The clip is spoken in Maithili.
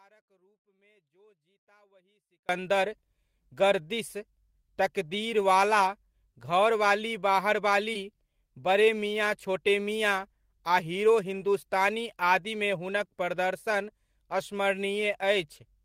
सिकन्दर, गर्दिश, तकदीरवाला, घरवाली बाहरवाली, बड़े मियाँ छोटे मियाँ आ हीरो हिन्दुस्तानी आदिमे हुनक प्रदर्शन स्मरणीय अछि।